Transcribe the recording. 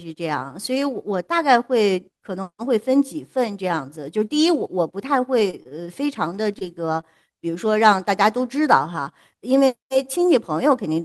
是这样。所以我，我大概会可能会分几份这样子。就是第一，我我不太会呃非常的这个，比如说让大家都知道哈，因为亲戚朋友肯定